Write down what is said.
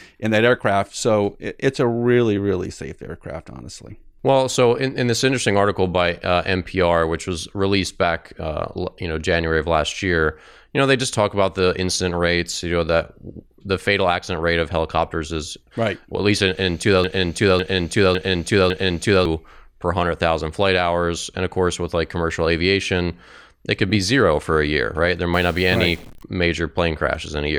in that aircraft so it, it's a really really safe aircraft honestly well, so in, in this interesting article by uh, NPR, which was released back, uh, you know, January of last year, you know, they just talk about the incident rates. You know that the fatal accident rate of helicopters is right. Well, at least in, in 2018 per hundred thousand flight hours, and of course with like commercial aviation, it could be zero for a year, right? There might not be any right. major plane crashes in a year,